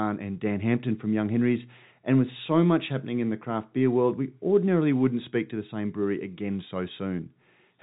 and Dan Hampton from Young Henry's, and with so much happening in the craft beer world, we ordinarily wouldn't speak to the same brewery again so soon.